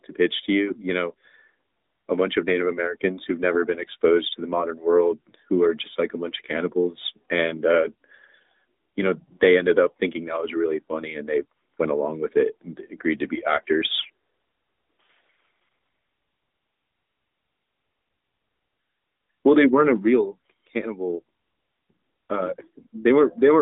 to pitch to you. You know, a bunch of Native Americans who've never been exposed to the modern world, who are just like a bunch of cannibals. And, uh, you know, they ended up thinking that was really funny and they went along with it and agreed to be actors. Well, they weren't a real cannibal. Uh, they weren't they weren't